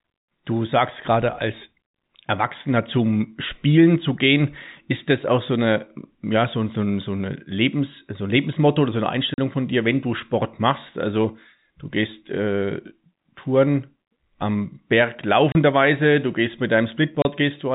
Du sagst gerade als Erwachsener zum Spielen zu gehen, ist das auch so eine, ja, so, so, so eine Lebens, so ein Lebensmotto oder so eine Einstellung von dir, wenn du Sport machst? Also, Du gehst äh, Touren am Berg laufenderweise, du gehst mit deinem Splitboard, gehst du